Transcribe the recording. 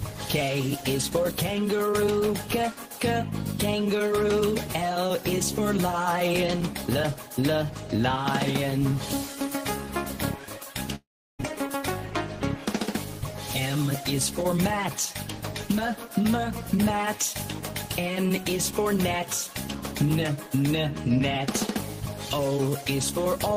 K is for kangaroo. K, like kangaroo. L is for lion, l l lion. M is for mat, m m mat. N is for net, n n net. O is for